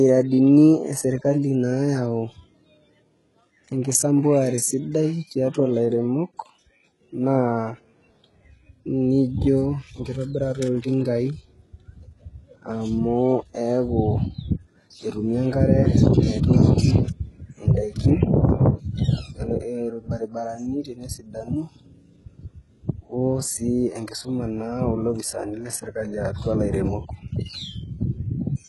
miradini esirkali nayau enkisambuare sidai tiatua lairemok, naa nijo enkitobirata oltinkai amu eeku etumi enkare naitookie idaikin, irbaribarani tenesidanu, osii enkisuma naa olopisaani lesirkali atua lairemok.